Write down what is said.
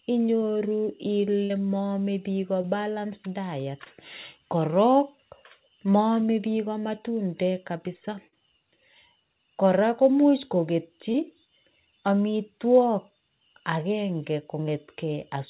inyoru ile maame piik [balanced] [diet] korok. Maame piik matundek kabisa, kora komuch koketchi amitwok agenge kongetkei